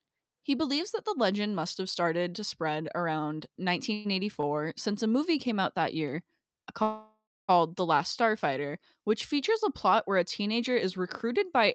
He believes that the legend must have started to spread around 1984 since a movie came out that year called The Last Starfighter, which features a plot where a teenager is recruited by